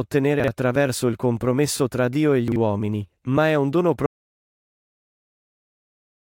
ottenere attraverso il compromesso tra Dio e gli uomini, ma è un dono promesso Pertanto,